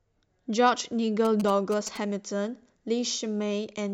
George Nigel Douglas Hamilton Lee Shermay and